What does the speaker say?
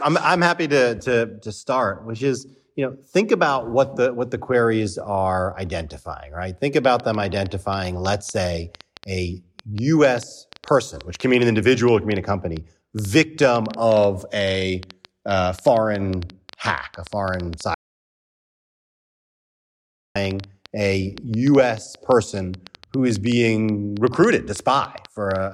I'm happy to, to, to start, which is you know think about what the what the queries are identifying, right? Think about them identifying, let's say, a U.S. person, which can mean an individual, it can mean a company, victim of a uh, foreign hack, a foreign cyber identifying a U.S. person who is being recruited to spy for a,